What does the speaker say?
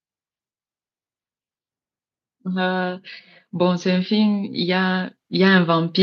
Euh, bon, c'est un film, il y a, il y a un